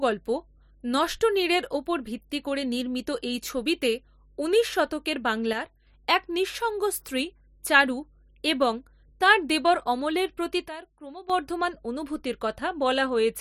ছোটগল্প, 'নষ্টনীড়' এর ওপর ভিত্তি করে নির্মিত এই ছবিতে ঊনিশ শতকের বাংলার এক নিঃসঙ্গ স্ত্রী চারু এবং তাঁর দেবর অমলের প্রতি তাঁর ক্রমবর্ধমান অনুভূতির কথা বলা হয়েছে।